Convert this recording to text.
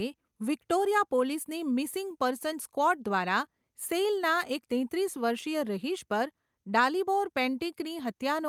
Victoria પોલીસની missing persons squad દ્વારા સેઇલના એક તેત્રીસ વર્ષીય રહીશ પર ડાલિબોર પેન્ટિકની હત્યાનો